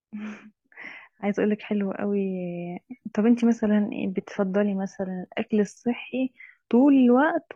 عايز اقولك حلو قوي طب انتي مثلا إيه، بتفضلي مثلا الاكل الصحي طول الوقت